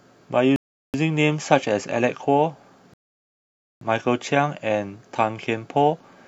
by using names such as Alec Kuok Michael Chiang and Tan Kian Por